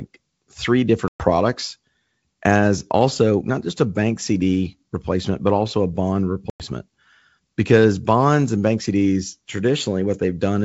like three different products as also not just a bank CD replacement, but also a bond replacement. Because bonds and bank CDs, traditionally, what they've done